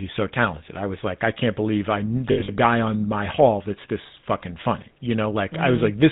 he's so talented. I was like, I can't believe I there's a guy on my hall that's this fucking funny. You know, like mm-hmm. I was mm. like, this